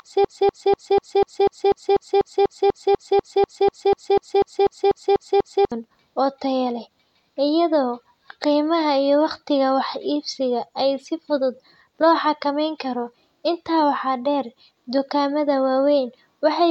duwan oo tayo leh, iyadoo qiimaha iyo waqtiga wax iibsiga ay si fudud loo xakameyn karo. Intaa waxaa dheer, dukaamada waaweyn waxay